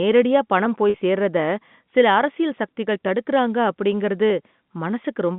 நேரடியா பணம் போய்ச் சேர்றத சில அரசியல் சக்திகள் தடுக்கிறாங்க அப்படிங்கிறது மனசுக்கு ரொம்ப